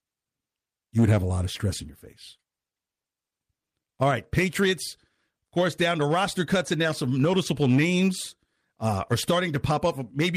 You would have a lot of stress in your face. All right, Patriots, of course, down to roster cuts and now some noticeable names uh, are starting to pop up. Maybe who